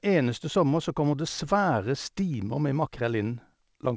eneste sommer så kommer det svære stimer med makrell inn langs